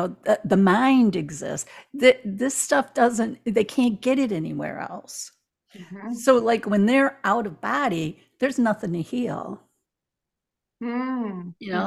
know the, the mind exists that this stuff doesn't they can't get it anywhere else mm-hmm. so like when they're out of body there's nothing to heal. Mm. You know,